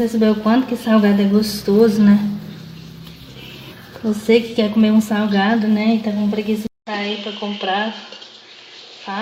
souber o quanto que salgado é gostoso, né? Você que quer comer um salgado, né? E tá com preguiça de sair para comprar,